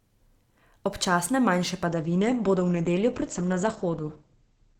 Občasne manjše padavine bodo v nedeljo predvsem na zahodu.